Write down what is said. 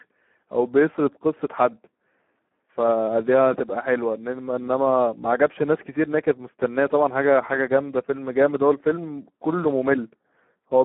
او بيسرد قصة حد فدي هتبقى حلوة انما انما ما عجبش ناس كتير ان هي كانت مستنية طبعا حاجة حاجة جامدة فيلم جامد هو الفيلم كله ممل هو